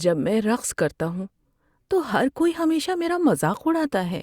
جب میں رقص کرتا ہوں تو ہر کوئی ہمیشہ میرا مذاق اڑاتا ہے۔